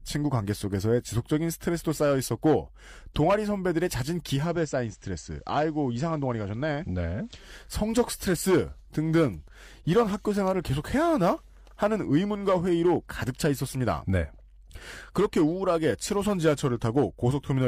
친구 관계 속에서의 지속적인 스트레스도 쌓여 있었고 동아리 선배들의 잦은 기합에 쌓인 스트레스 아이고 이상한 동아리 가셨네 네. 성적 스트레스 등등 이런 학교 생활을 계속 해야 하나 하는 의문과 회의로 가득 차 있었습니다 네. 그렇게 우울하게 7호선 지하철을 타고 고속터미널역으로